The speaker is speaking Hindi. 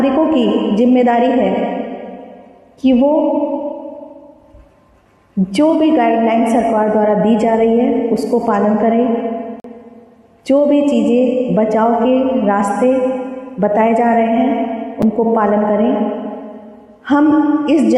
की जिम्मेदारी है कि वो जो भी गाइडलाइन सरकार द्वारा दी जा रही है उसको पालन करें जो भी चीज़ें बचाव के रास्ते बताए जा रहे हैं उनको पालन करें हम इस